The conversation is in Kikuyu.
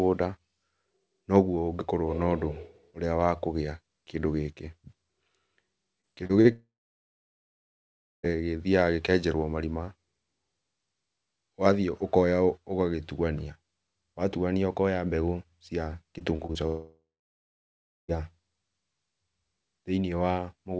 mũgũnda no ũgũo ũngĩkorwo na ũndũ ũrĩa wa kũgĩa na kĩndũ gĩkĩ, kĩndũ gĩkĩ gĩthiaga gĩkenjerwo marima wathiĩ ũkoya ũgagĩtũania watũania ũkoya mbegũ cia kitunguu saumu thĩinĩ wa